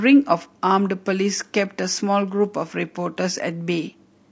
ring of armed police kept a small group of reporters at bay